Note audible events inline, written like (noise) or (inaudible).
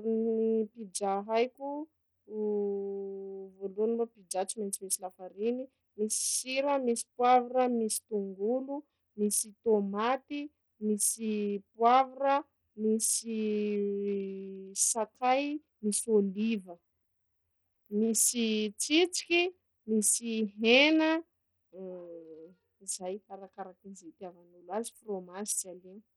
fangarony pizza haiko: (hesitation) vôlohany lo pizza tsy maintsy misy lafariny, misy sira, misy poivra, misy tongolo, misy tômaty, misy poivra, misy (hesitation) sakay, misy ôliva, misy tsitsiky, misy hena, (hesitation) zay! Arakaraky zay itiavanao azy, frômazy tsy aligno.